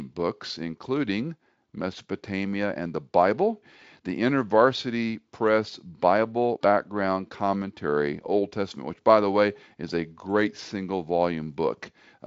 books, including Mesopotamia and the Bible, the InterVarsity Press Bible Background Commentary, Old Testament, which, by the way, is a great single volume book